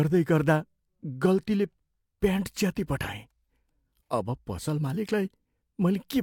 गर्दैगर्दा गल्तीले प्यान्ट च्यातिपठाएँ। अब पसल मालिकलाई मैले के